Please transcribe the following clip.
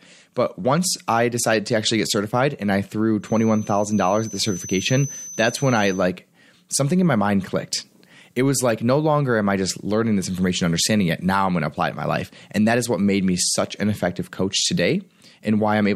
But once I decided to actually get certified and I threw $21,000 at the certification, that's when I like something in my mind clicked. It was like, no longer am I just learning this information, understanding it. Now I'm going to apply it in my life. And that is what made me such an effective coach today and why I'm